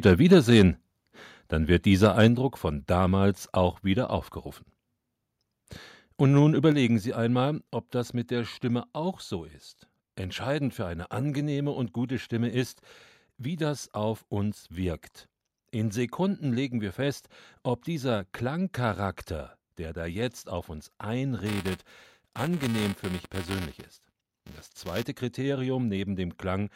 wiedersehen, dann wird dieser Eindruck von damals auch wieder aufgerufen. Und nun überlegen Sie einmal, ob das mit der Stimme auch so ist. Entscheidend für eine angenehme und gute Stimme ist, wie das auf uns wirkt. In Sekunden legen wir fest, ob dieser Klangcharakter, der da jetzt auf uns einredet, angenehm für mich persönlich ist. Das zweite Kriterium neben dem Klang